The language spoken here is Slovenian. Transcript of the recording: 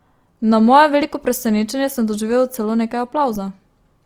Na moje veliko presenečenje sem doživel celo nekaj aplavza.